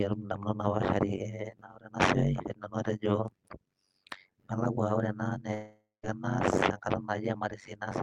atum ndamunot napaashari tenasiai matejo ore ena na kaas amu maata esia nasita